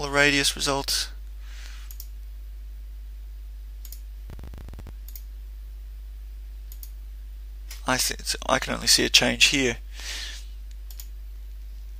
radius result. I, I can only see a change here.